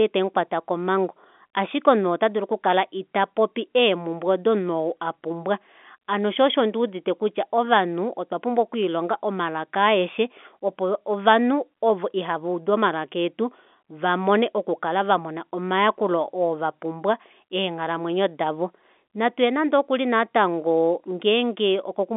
temukwata kemango ashike omunhu ou otadulu okukala itapopi eemumbwe odo omunhu ou apumbwa hano shoo osho nduudite kutya ovanhu otwapumbwa okwiilonga omalaka aeshe opo ovanhu ovo ihavaudu omalaka eetu vamone okukala vamona omayakulo oo vapumbwa eenghalamwenyo davo natuye nando kuli naatango ngenge okokumona